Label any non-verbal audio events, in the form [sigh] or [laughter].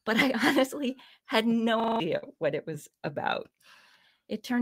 but I [laughs] honestly had no idea what it was about. It turned